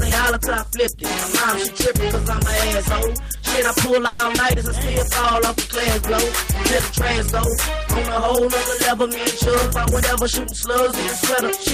and holler till I flipped it. My mom, she tripping cause I'm an asshole. Shit, I pull all nighters and still fall off the class blow. Just trash go on a whole nother level. Me and Chub by whatever, shooting slugs in the sweater. Shit,